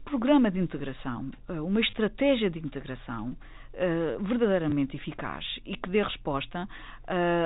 programa de integração, uma estratégia de integração eh, verdadeiramente eficaz e que dê resposta